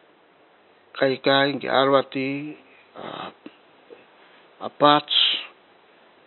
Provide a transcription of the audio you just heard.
kaikai, ge ar vati, pats,